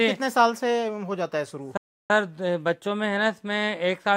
कितने साल से हो जाता है शुरू सर बच्चों में है ना इसमें एक साल